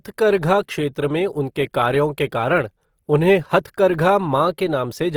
हथकरघा क्षेत्र में उनके कार्यों के कारण उन्हें हथकरघा मां के नाम से